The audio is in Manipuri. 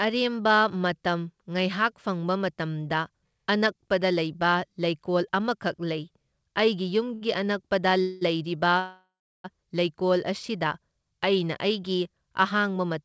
ꯑꯔꯦꯝꯕ ꯃꯇꯝ ꯉꯥꯏꯍꯥꯛ ꯐꯪꯕ ꯃꯇꯝꯗ ꯑꯅꯛꯄꯗ ꯂꯩꯕ ꯂꯩꯀꯣꯜ ꯑꯃꯈꯛ ꯂꯩ, ꯑꯩꯒꯤ ꯌꯨꯝꯒꯤ ꯑꯅꯛꯄꯗ, ꯂꯩꯔꯤꯕ ꯂꯩꯀꯣꯜ ꯑꯁꯤꯗ ꯑꯩꯅ ꯑꯩꯒꯤ ꯑꯍꯥꯡꯕ ꯃꯇꯝ